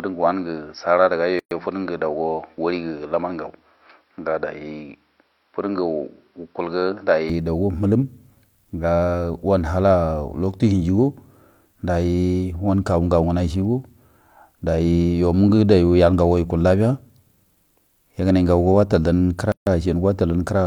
fudinge wan sara din nge fudinge wan yu yu dou go muhilum dai won kawu ngamu nganai cigo dai wonge dauro yal ngawai kettea